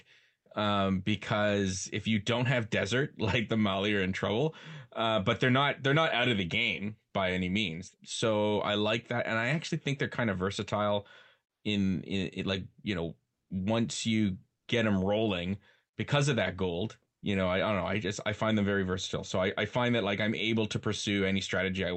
um, because if you don't have desert, like the Mali are in trouble. Uh, but they're not they're not out of the game by any means. So I like that, and I actually think they're kind of versatile. In, in, in like you know once you get them rolling because of that gold. You know I, I don't know I just I find them very versatile. So I I find that like I'm able to pursue any strategy I